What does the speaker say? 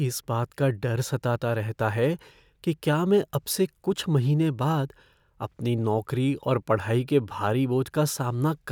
इस बात का डर सताता रहता है कि क्या मैं अब से कुछ महीने बाद अपनी नौकरी और पढ़ाई के भारी बोझ का सामना